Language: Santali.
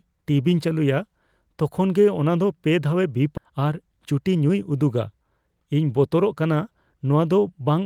ᱴᱤᱵᱤᱧ ᱪᱟᱹᱞᱩᱭᱟ, ᱛᱚᱠᱷᱚᱱ ᱜᱮ ᱚᱱᱟ ᱫᱚ ᱯᱮ ᱫᱷᱟᱣᱮ ᱵᱤᱯᱼᱟ ᱟᱨ ᱪᱩᱴᱤ ᱧᱩᱤ ᱩᱫᱩᱜᱼᱟ ᱾ ᱤᱧ ᱵᱚᱛᱚᱨᱚᱜ ᱠᱟᱱᱟ ᱱᱚᱣᱟ ᱫᱚ ᱵᱟᱝ